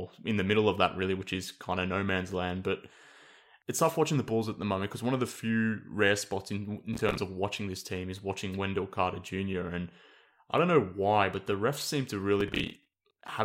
in the middle of that really, which is kind of no man's land. But it's tough watching the Bulls at the moment because one of the few rare spots in in terms of watching this team is watching Wendell Carter Jr. and I don't know why, but the refs seem to really be